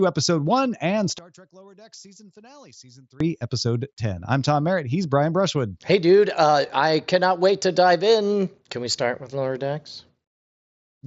Episode 1, and Star Trek Lower Decks, Season Finale, Season 3, Episode 10. I'm Tom Merritt. He's Brian Brushwood. Hey, dude, uh, I cannot wait to dive in. Can we start with Lower Decks?